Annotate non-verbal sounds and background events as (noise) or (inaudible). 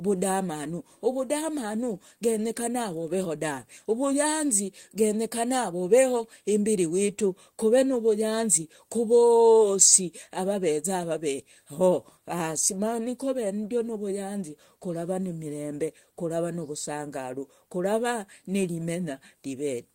vudamanu. uvudamanu genyekana voveho dave, uvuyanzi genyekana voveho imbire wetu. Kove nuvuyanzi kuvosi vaveza vav (hesitation) hoo. ma kuvandio nuvuyanzi kurava nimirembe. kurava nuvusangaru, kurava nirimenya riv (hesitation)